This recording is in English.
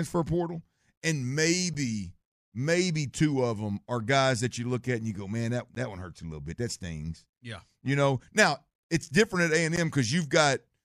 transfer portal, and maybe maybe two of them are guys that you look at and you go, man, that that one hurts a little bit. That stings. Yeah. You know. Now it's different at A and M because you've got,